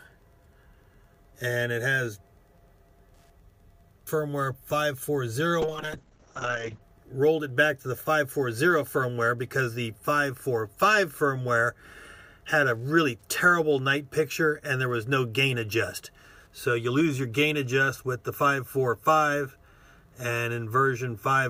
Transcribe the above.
and it has firmware 540 on it I rolled it back to the 540 firmware because the 545 firmware had a really terrible night picture and there was no gain adjust so you lose your gain adjust with the 545 and inversion